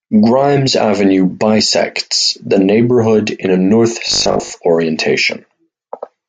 Grimes Avenue bisects the neighborhood in a North-South orientation.